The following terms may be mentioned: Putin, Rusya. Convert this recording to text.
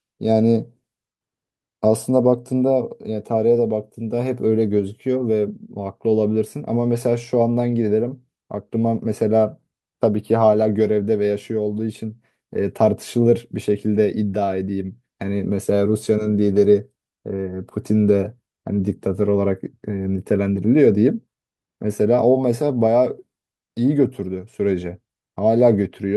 Yani aslında baktığında yani tarihe de baktığında hep öyle gözüküyor ve haklı olabilirsin. Ama mesela şu andan gidelim. Aklıma mesela tabii ki hala görevde ve yaşıyor olduğu için e, tartışılır bir şekilde iddia edeyim. Hani mesela Rusya'nın lideri e, Putin de hani diktatör olarak e, nitelendiriliyor diyeyim. Mesela o mesela bayağı iyi götürdü süreci. Hala götürüyor